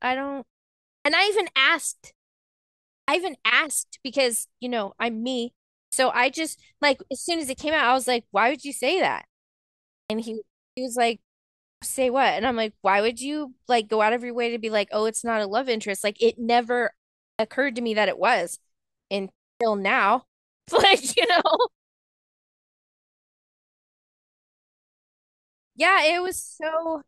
I don't and I even asked I even asked because you know I'm me so I just like as soon as it came out I was like why would you say that? And he he was like say what? And I'm like why would you like go out of your way to be like oh it's not a love interest like it never occurred to me that it was until now like you know yeah it was so